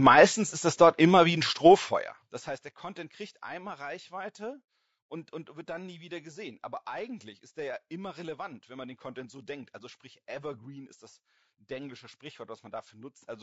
Meistens ist das dort immer wie ein Strohfeuer. Das heißt, der Content kriegt einmal Reichweite und, und wird dann nie wieder gesehen. Aber eigentlich ist der ja immer relevant, wenn man den Content so denkt. Also sprich, evergreen ist das englische Sprichwort, was man dafür nutzt, also